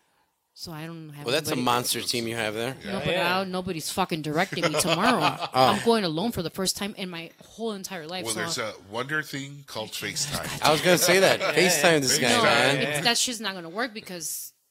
So I don't have. Well, that's a monster team you have there. Yeah. No, but yeah. nobody's fucking directing me tomorrow. oh. I'm going alone for the first time in my whole entire life. Well, so there's I'll... a wonder thing called FaceTime. I was gonna say that yeah, FaceTime this guy, no, That shit's not gonna work because